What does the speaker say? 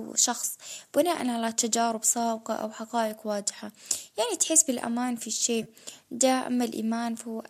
أما الإيمان